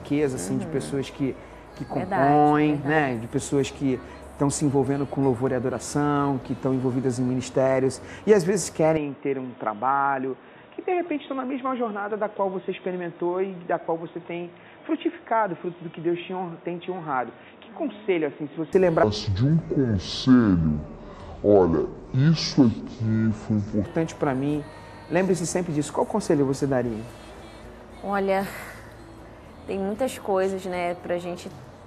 riqueza assim uhum. de pessoas que que compõem, verdade, verdade. né, de pessoas que estão se envolvendo com louvor e adoração, que estão envolvidas em ministérios e às vezes querem ter um trabalho, que de repente estão na mesma jornada da qual você experimentou e da qual você tem frutificado, fruto do que Deus te honra, tem te honrado conselho, assim, se você lembrasse de um conselho, olha, isso aqui foi importante para mim, lembre-se sempre disso, qual conselho você daria? Olha, tem muitas coisas, né, pra gente